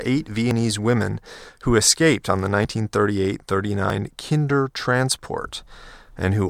eight Viennese women who escaped on the 1938 39 Kinder transport and who